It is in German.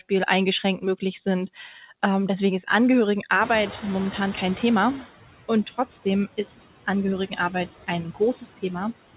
Beispiel eingeschränkt möglich sind. Ähm, deswegen ist Angehörigenarbeit momentan kein Thema. Und trotzdem ist Angehörigenarbeit ein großes Thema,